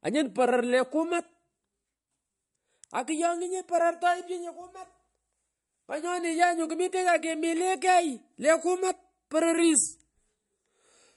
anyun poror ie kumat akuyongi poror toipchinyi kumat nganyoni yenyu kemitecha kemeley kegh le kamat pororris